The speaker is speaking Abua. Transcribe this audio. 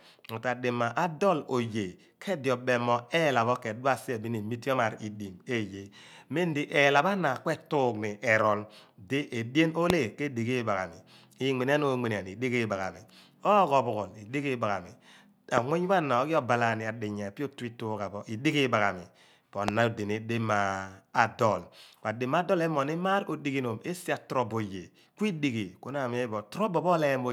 but adima adool oye keedi obem mo eela pho ke dua sien been emitee omaar ki dini eeye mem di eela pho ana kue tuugh ni erool di edien oolhe ke dighi igbaagh aami libeenian obeenian idighi ligbaghani oogho opughool idighi eebaghami anmuny pho ana oghi obaal ani adiya epe otu itugha pho idighi eebaghami po na odini dima adool. Adima adoo emoogh ni maar odighinoom esi a tro bo oye kuidighi ku na amiin bo tro bo pho olem mo